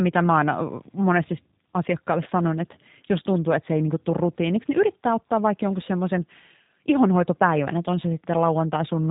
mitä mä aina monesti asiakkaalle sanon, että jos tuntuu, että se ei niinku tule rutiiniksi, niin yrittää ottaa vaikka jonkun semmoisen – ihonhoitopäivän, että on se sitten lauantai,